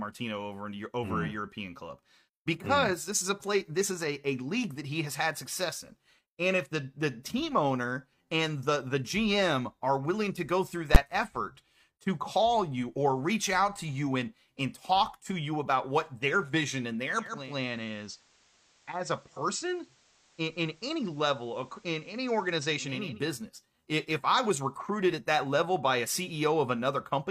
Martino over in, over mm. a European club mm. because mm. this is a play this is a, a league that he has had success in. And if the the team owner and the the GM are willing to go through that effort to call you or reach out to you and and talk to you about what their vision and their plan is as a person in, in any level in any organization in any business if I was recruited at that level by a CEO of another company